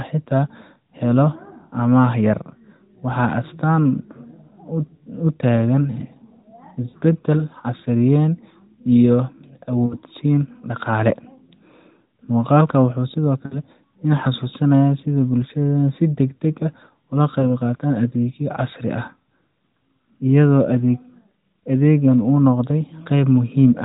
xitaa helo amaah yar. Waa astaan u taagan isbadal, casriyeyn, iyo awoodsiin dhaqaale. Muuqaalkan wuxuu sidoo igu xasuusinayaa sida bulshadeennu si degdeg ah ula qabsatay adeegyo casri ah, iyadoo adeeggan uu noqday qayb muhiim